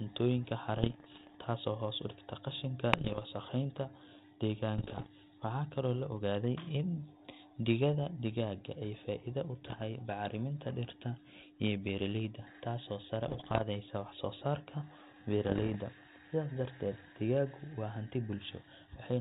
cuntooyinka hadhay taasoo hoos u dhigta qashinka iyo wasakheynta deegaanka waxaa kaloo la ogaaday in digada digaaga ay faa’iido u tahay bacriminta dhirta iyo beeralayda taasoo sare u qaadaysa waxsoosaarka beeraleyda sidaas darteed digaagu waa hanti bulsho waxayna